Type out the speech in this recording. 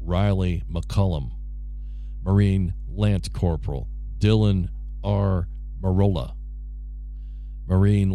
Rylee McCollum, Marine Lance Corporal Dylan R. Merola, Marine